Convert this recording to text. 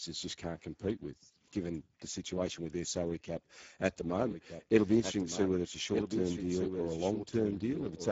Roosters just can't compete with, given the situation with their salary cap at the moment. It'll be interesting to see whether it's a short term deal or a long term deal. If it's